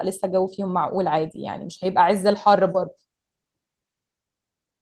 لسه الجو فيهم معقول عادي يعني مش هيبقى عز الحر برضه